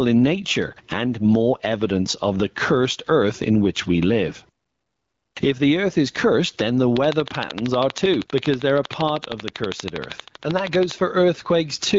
in nature and more evidence of the cursed earth in which we live. If the earth is cursed, then the weather patterns are too, because they're a part of the cursed earth. And that goes for earthquakes too,